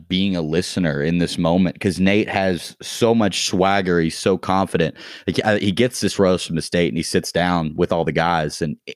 being a listener in this moment because Nate has so much swagger. He's so confident. Uh, he gets this roast from the state and he sits down with all the guys and